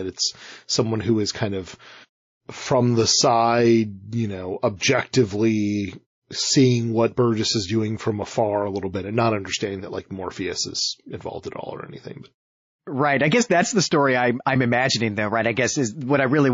it's someone who is kind of from the side, you know, objectively seeing what Burgess is doing from afar a little bit and not understanding that like Morpheus is involved at all or anything. But Right. I guess that's the story I'm, I'm imagining, though, right? I guess is what I really